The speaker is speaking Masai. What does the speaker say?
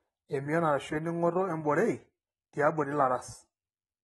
emion ashu eningoto emborei teabori ilaras.